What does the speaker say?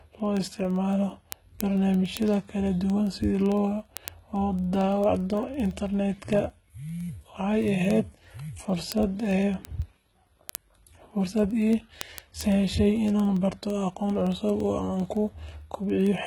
loo isticmaalo barnaamijyada kala duwan iyo sida loo daalacdo internetka. Waxay ahayd fursad ii sahashay inaan barto aqoon cusub oo aan ku kobciyo